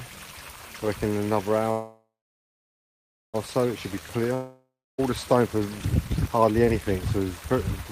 I reckon in another hour or so it should be clear. all the stone for hardly anything So a